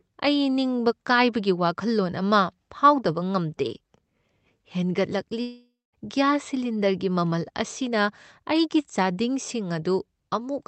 ꯑꯩ ꯅꯤꯡꯕ ꯀꯥꯏꯕꯒꯤ ꯋꯥꯈꯜꯂꯣꯟ ꯑꯃ ꯐꯥꯎꯗꯕ ꯉꯝꯗꯦ꯫ ꯍꯦꯟꯒꯠꯂꯛꯂꯤꯕ ꯒ꯭ꯌꯥꯁ ꯁꯤꯂꯤꯟꯗꯔꯒꯤ ꯃꯃꯜ ꯑꯁꯤꯅ ꯑꯩꯒꯤ ꯆꯥꯗꯤꯡꯁꯤꯡ ꯑꯗꯨ ꯑꯃꯨꯛ